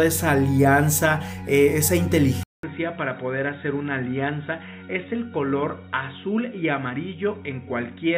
esa alianza, eh, esa inteligencia para poder hacer una alianza, es el color azul y amarillo en cualquiera